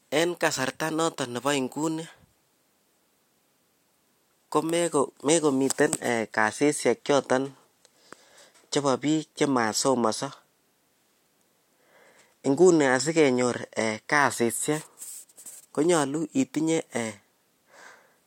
en kasarta noton Nebo Nguni komekometen kasishek chebo bik chemasomanso inguni asikenyor kasishek konyolu itinye